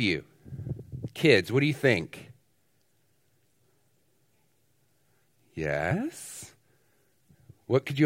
you? Kids, what do you think? Yes. What could you